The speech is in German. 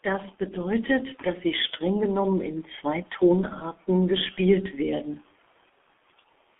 Das bedeutet, dass sie streng genommen in zwei Tonarten gespielt werden.